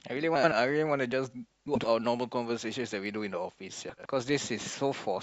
I really want a I really wanna just do our normal conversation that we do in the office sia cause this is so forced